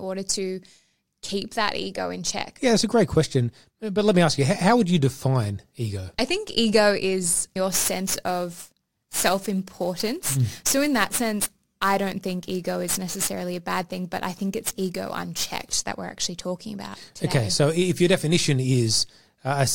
order to keep that ego in check? Yeah, it's a great question. But let me ask you, how would you define ego? I think ego is your sense of self importance. Mm. So, in that sense, I don't think ego is necessarily a bad thing, but I think it's ego unchecked that we're actually talking about. Today. Okay, so if your definition is uh, a